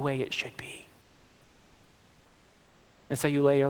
way it should be. And so you lay your